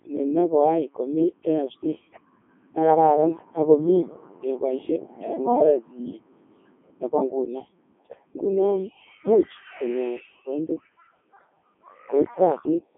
Ni ne koai komi AFC ne kararan ak ko mi kepoishe eng oret nyi nepo nguno, nguno much konyor kondit koip kasit